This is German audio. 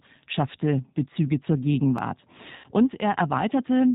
schaffte Bezüge zur Gegenwart. Und er erweiterte